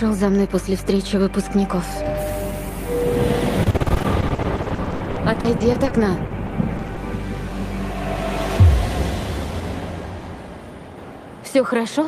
за мной после встречи выпускников. Отойди от окна. Все хорошо?